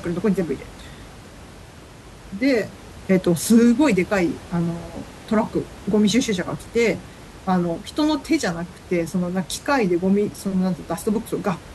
クルのとこに全部入れ。で、えっと、すごいでかい、あの、トラック、ゴミ収集車が来て、あの、人の手じゃなくて、そのな、機械でゴミ、そのなんとダストボックスをガッ